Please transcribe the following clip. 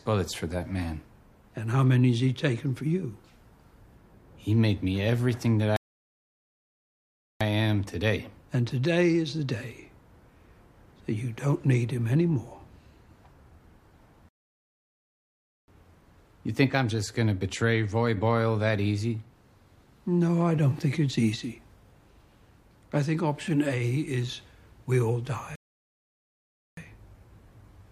bullets for that man. And how many has he taken for you? He made me everything that I am today. And today is the day that you don't need him anymore. You think I'm just gonna betray Roy Boyle that easy? No, I don't think it's easy. I think option A is we all die.